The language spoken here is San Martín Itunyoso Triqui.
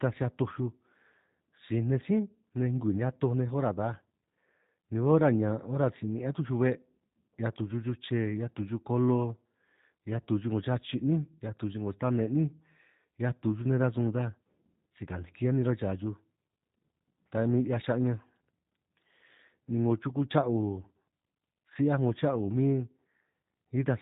nitaj si atoj chuj si nej sí nej ngwii ni atoj nej ora taj ni ora ñan' ora si'nin atuj chuj be', 'hiaj tu chuj chuche, 'hiaj tu chuj kolo, 'hiaj tu chuj 'ngo chachij 'nín, 'hiaj tu chuj 'ngo stane 'níj, 'hiaj tu xuj nej rasun ta si kaniki anin ruhua chaa chuj, ta huin 'hiaj cha'ñanj ni 'ngo chuku cha'u si 'hiaj 'ngo cha'u huin itaj